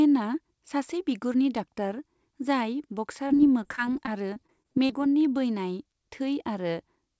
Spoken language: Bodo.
सासे बिगुरनि डाक्टार जाय ब'क्सारनि मोखां आरो मेगननि बैनाय, थै आरो